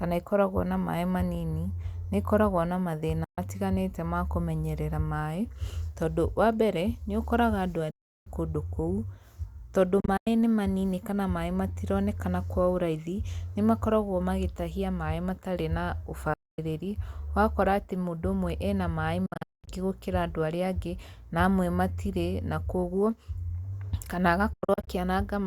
kana ikoragwo na maĩ manini, nĩ ikoragwo na mathĩna matiganĩte ma kũmenyerera maĩ, tondũ wa mbere nĩ ũkoraga andũ kũndũ kũu, tondũ maĩ nĩ manini kana maĩ matironekana kwa ũraithi, nĩ makoragwo magĩtahia maĩ matarĩ na ũbacĩrĩri, ũgakora atĩ mũndũ ũmwe ena maĩ maingĩ gũkĩra andũ arĩa angĩ, na amwe matirĩ, na koguo, kana agakorwo akĩanaga